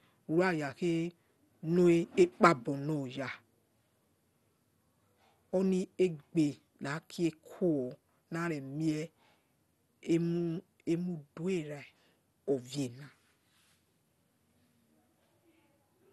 urarakhe noi ekpabonoya ha oniregbe raki ekuwori nare mie emu du ero oviena